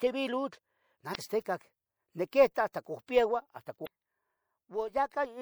ixtivilotl neh niquitzticah niquita hasta copieua hasta uan ya ca